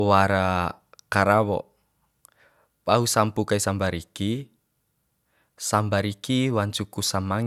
wara karawo pahu sambu kai sambariki sambariki wancu ku samangin